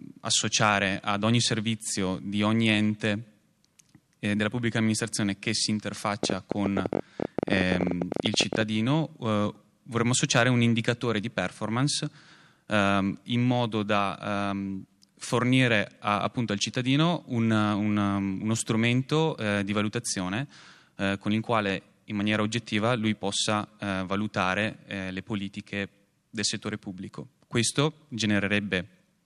associare ad ogni servizio di ogni ente eh, della pubblica amministrazione che si interfaccia con ehm, il cittadino eh, vorremmo associare un indicatore di performance um, in modo da um, fornire a, appunto al cittadino un, un, uno strumento eh, di valutazione eh, con il quale in maniera oggettiva lui possa eh, valutare eh, le politiche del settore pubblico. Questo genererebbe